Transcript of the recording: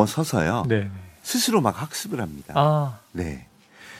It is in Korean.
넘어서서요. 네, 네 스스로 막 학습을 합니다. 아. 네.